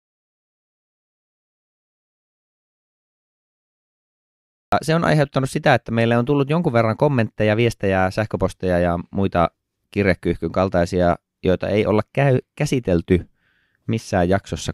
se on aiheuttanut sitä, että meille on tullut jonkun verran kommentteja, viestejä, sähköposteja ja muita kirjekyyhkyn kaltaisia, joita ei olla käy, käsitelty missään jaksossa